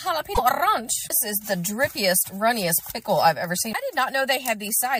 jalapeno ranch. This is the drippiest, runniest pickle I've ever seen. I did not know they had these sides.